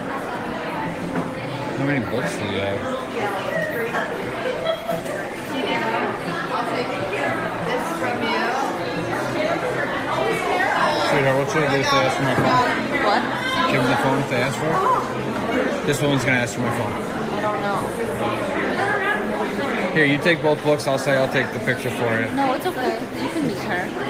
many books do you have? Sweetheart, what should I do if they ask for my phone? What? Give them the phone if they ask for it? Oh. This woman's gonna ask for my phone. Here, you take both books. I'll say I'll take the picture for you. No, it's okay. You can meet her.